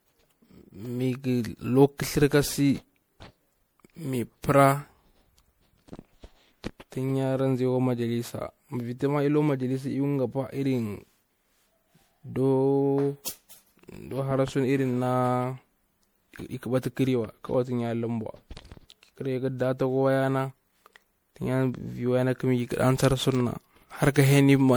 miƙa lu kwa ƙathar ka si, mi pira tin yara nzi akwa majalisa ma vittue lukwa majalisa, mi bakwa nga dakwa hara sulaka natu aɗi ƙaɓatu ƙariwa tin ya lumbwa ƙida ya ka data akwa wayana tun ya vi waya na tun ya ringa chakul irisu har ki heni